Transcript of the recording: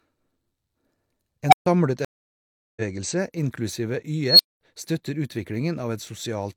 samlet fagbevegelse, inklusive støtter utviklingen av et sosialt